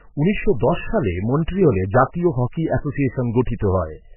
উনিশশো দশ সালে, মন্ট্রিয়লে জাতীয় হকি অ্যাসোসিয়েশন গঠিত হয়।